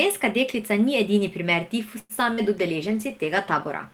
Slovenska deklica ni edini primer tifusa med udeleženci tega tabora.